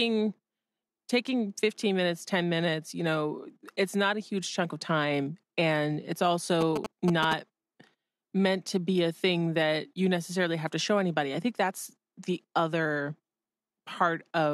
taking taking 15 minutes, 10 minutes, you know, it's not a huge chunk of time. And it's also not meant to be a thing that you necessarily have to show anybody. I think that's the other part of